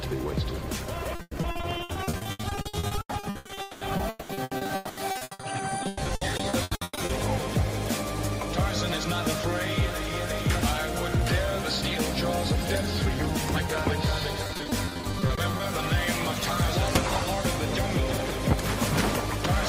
to be wasted. the of the Jungle. Tarzan is not afraid.